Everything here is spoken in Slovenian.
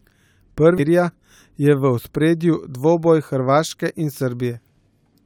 Prvi turnirja je v ospredju dvoboj Hrvaške in Srbije.